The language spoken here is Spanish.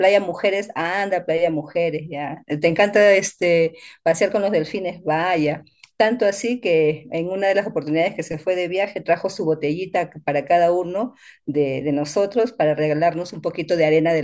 Playa Mujeres? Anda, Playa Mujeres, ya. Eh, ¿Te encanta este, pasear con los delfines? Vaya. Tanto así que en una de las oportunidades que se fue de viaje trajo su botellita para cada uno de, de nosotros para regalarnos un poquito de arena del